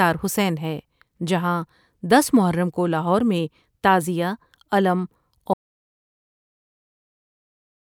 حیسن ہے جہاں دس محرم کو لاہور میں تعزیہ، علم